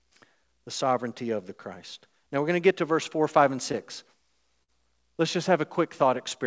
The sovereignty of the Christ. Now we're going to get to verse 4, 5, and 6. Let's just have a quick thought